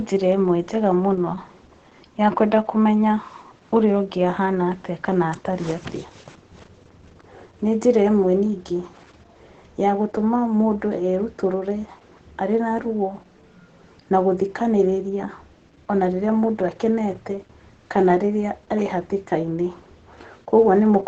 njĩra ĩmwe njega mũno ya kwenda kũmenya ũrĩa ũngĩ ahana atĩa kana atariĩ atĩa. Nĩ njĩra ĩmwe ningĩ ya gũtũma mũndũ erutũrũre arĩ na ruo, na gũthikanĩrĩria ona rĩrĩa mũndũ akenete kana rĩrĩa arĩ hatĩka-inĩ. Koguo nĩ